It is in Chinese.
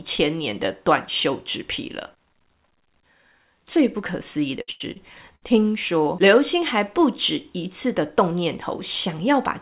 千年的短袖之癖了。最不可思议的是，听说刘星还不止一次的动念头，想要把